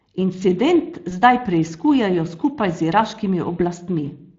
Incident zdaj preiskujejo skupaj z iraškimi oblastmi.